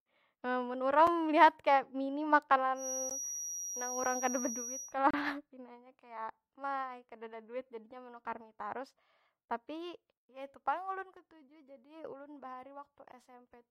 Nah, mun urang melihat kaya mie ni makanan nang urang kada beduit kalo pinanya kaya, ma ai kadada duit jadinya menukar mie tarus. Tapi, ya itu pang ulun ketuju. Jadi ulun bahari waktu smp